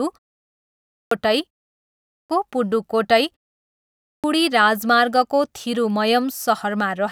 पुडुक्कोट्टई पुडुक्कोट्टई, कराइकुडी राजमार्गको थिरुमयम सहरमा